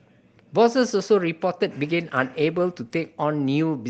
bosses also reported begin unable to take on new